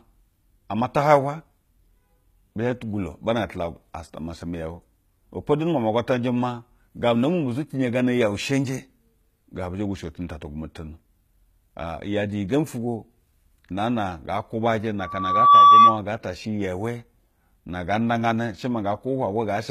Ama ta hwaye wa be zha ti gwulo ba nanga tulagwu as ta masha mi yeu wɛ po du ŋndumwa ma agwatana jɛmɛ maa, gabu na bi meme zucinji gana yeu shenje, gabu bi zhe jwushigo cenjɛ ta tugwama tu tono. Ana i yaje gembi ufwugo naa na nga kwubaje na akana ngaa ta gwumwa, ngaa ta she yau na ngaa ndagane na she maa nga kwube hwuje go iyi